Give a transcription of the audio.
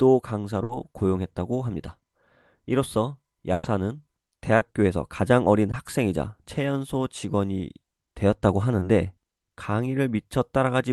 강사로 고용했다고 합니다. 이로써 야사는 대학교에서 가장 어린 학생이자 최연소 직원이 되었다고 하는데 강의를 미처 따라가지